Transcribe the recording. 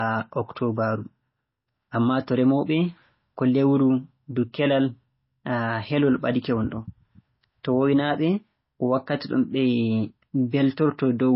Oktoobaaru. Ammaa to remooɓe ko lewru ndu kelal helol ɓadike wonɗon. To waynaaɓe wakkati ɗum ɓe mbeltortoo dow